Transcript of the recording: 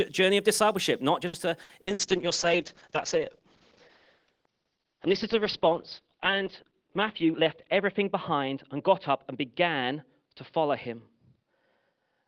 journey of discipleship, not just an instant you're saved, that's it. And this is the response. And Matthew left everything behind and got up and began to follow him.